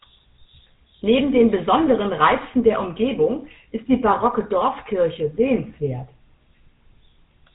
Neben den besonderen Reizen der Umgebung ist die barocke Dorfkirche sehenswert.